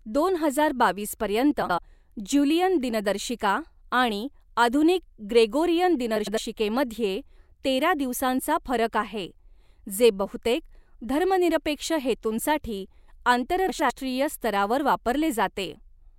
दोन हजार बावीस पर्यंत, ज्युलियन दिनदर्शिका आणि आधुनिक ग्रेगोरियन दिनदर्शिकेमध्ये तेरा दिवसांचा फरक आहे, जे बहुतेक धर्मनिरपेक्ष हेतूंसाठी आंतरराष्ट्रीय स्तरावर वापरले जाते.